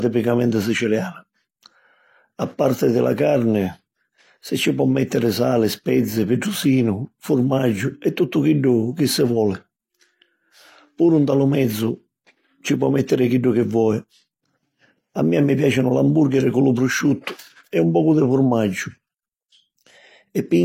tipicamenti siciliana. A parti di la carni, si ci po mèttiri sali, spezi, pitrusinu, furmaggiu e tuttu chiddu chi si voli. Puru nta lu menzu ci po mèttiri chiddu chi voi. A mia mi piàcinu l'ambùrghiri cu lu prosciuttu e un pocu di furmaggiu. E pi